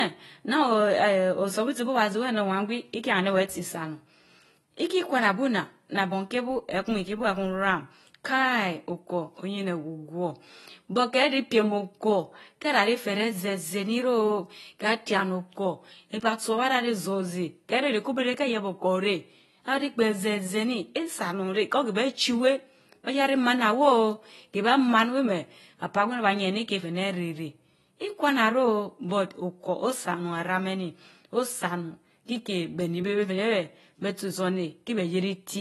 naan ooo eeh, osorbutsi bu obaa zeh weh aneh owangui ikieneh watsi saonun, ikil bu hawana by maanin a bortkeh buy ekun ikii bu abeun ram kati Oker, Oylinch gwugwor but keh neh piem akar, kourah reh Teren ezii ezine nii reo. katianakkor iban tso wen ajaa Jii zor ezii, keh reh rii kubu reh keh yebutkor reh, ariteti ezii ezienii, isanun reh because keh beh chie well, behrahrii maana wehoo keh ben maan weh meh, apaagwen oba yierch Iniken teh neh erehreh. Thewana neho but Okor Osa onun aram enii. Osa onun kiikeh beh ni beh Felinen, ben tai ison neh, kii ben sie jii ti